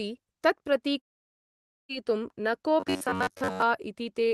तत् प्रतीकं नाशयितुं न कोपि समर्थः इति ते